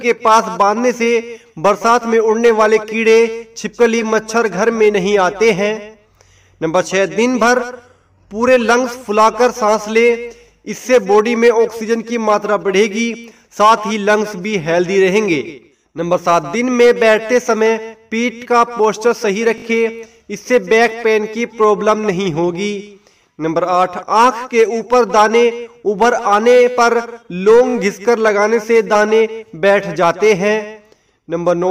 के पास बांधने से बरसात में उड़ने वाले कीड़े छिपकली मच्छर घर में नहीं आते हैं नंबर छह दिन भर पूरे लंग्स फुलाकर सांस ले इससे बॉडी में ऑक्सीजन की मात्रा बढ़ेगी साथ ही लंग्स भी हेल्दी रहेंगे नंबर सात दिन में बैठते समय पीठ का पोस्टर सही रखें इससे बैक पेन की प्रॉब्लम नहीं होगी नंबर आठ आंख के ऊपर दाने उभर आने पर लोंग घिसकर लगाने से दाने बैठ जाते हैं नंबर नौ